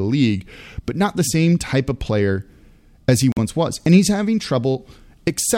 the league, but not the same type of player as he once was. And he's having trouble accepting